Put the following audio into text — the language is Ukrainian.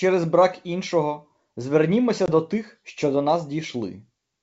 через брак іншого, звернімося до тих, що до нас дійшли